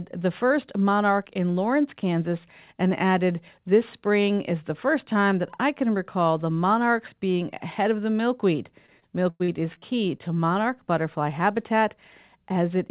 the first monarch in Lawrence, Kansas, and added, This spring is the first time that I can recall the monarchs being ahead of the milkweed. Milkweed is key to monarch butterfly habitat as it